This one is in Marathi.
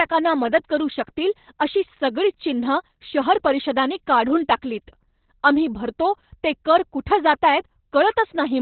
पर्यटकांना मदत करू शकतील अशी सगळीच चिन्हं शहर परिषदांनी काढून टाकलीत. आम्ही भरतो ते कर कुठं जातायत कळतच नाही